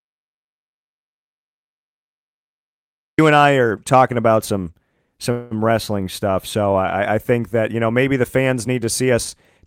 you and I are talking about some some wrestling stuff. So I I think that you know maybe the fans need to see us